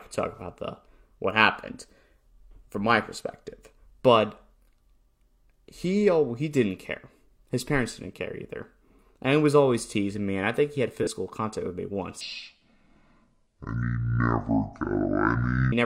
could talk about the what happened from my perspective. But he oh, he didn't care. His parents didn't care either, and he was always teasing me. And I think he had physical contact with me once, and he never got and he never